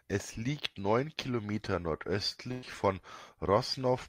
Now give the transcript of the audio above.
Es liegt neun Kilometer nordöstlich von Rožnov